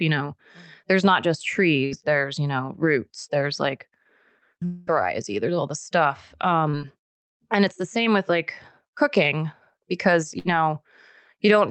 you know mm-hmm. there's not just trees there's you know roots there's like mycorrhizae there's all the stuff um and it's the same with like cooking because you know you don't